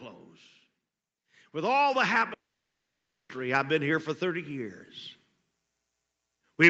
close. With all the happenings ministry, I've been here for 30 years. We've